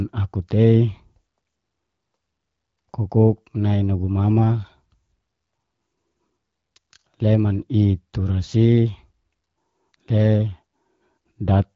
aku tei, ku kuk nai nugu mama leman i tura si le datur